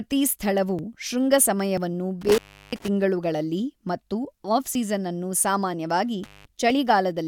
ಪ್ರತಿ ಸ್ಥಳವೂ ಶೃಂಗ ಸಮಯವನ್ನು ತಿಂಗಳುಗಳಲ್ಲಿ ಮತ್ತು ಆಫ್-ಸೀಸನ್ ಅನ್ನು ಸಾಮಾನ್ಯವಾಗಿ ಚಳಿಗಾಲದಲ್ಲಿ